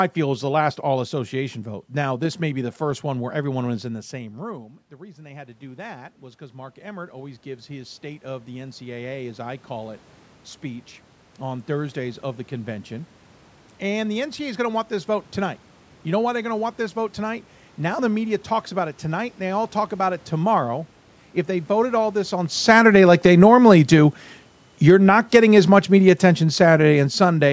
feel is the last all association vote. Now, this may be the first one where everyone was in the same room. The reason they had to do that was because Mark Emmert always gives his state of the NCAA, as I call it, speech on Thursdays of the convention. And the NCAA is going to want this vote tonight. You know why they're going to want this vote tonight? Now the media talks about it tonight and they all talk about it tomorrow. If they voted all this on Saturday like they normally do, you're not getting as much media attention Saturday and Sunday,